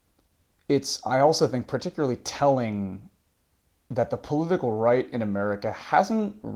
It's, I also think, particularly telling that the political right in America hasn't